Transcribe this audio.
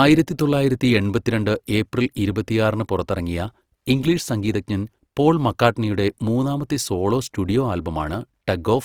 ആയിരത്തി തൊള്ളായിരത്തി എൺപത്തിരണ്ട് ഏപ്രിൽ ഇരുപത്തിയാറിന് പുറത്തിറങ്ങിയ ഇംഗ്ലീഷ് സംഗീതജ്ഞൻ പോൾ മക്കാട്ട്നിയുടെ മൂന്നാമത്തെ സോളോ സ്റ്റുഡിയോ ആൽബമാണ് ടഗ് ഓഫ്